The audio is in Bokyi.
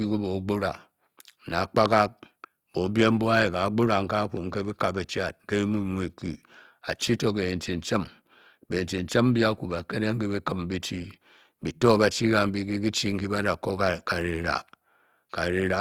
ke e-bérá ne a'kapa hoo-biem bi nyi ka bara n'ke biká byi-chat tike bi mu ku a-chi tó bii-chim-chim ba’ keteing ke bikim bi-chi bin tó ba chi ke bi-chi mbyi ba’ da’ kóó kan-riráá kan-riráá,